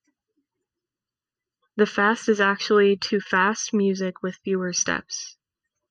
The fast is actually to fast music with fewer steps.